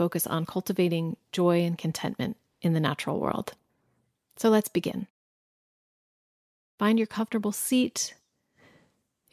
focus on cultivating joy and contentment in the natural world. So let's begin. Find your comfortable seat.